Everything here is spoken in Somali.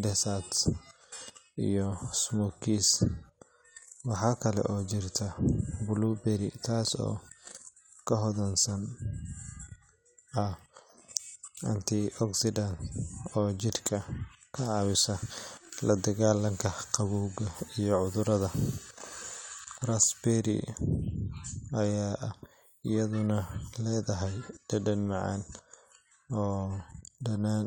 desserts iyo smoothies. Waxaa kale oo jirta blueberry taas oo ka hodansan ah antioxidants oo jidhka ka caawiya la dagaalanka gabowga iyo cudurrada. Raspberry ayaa iyaduna leedahay dhadhan macaan oo dhanaan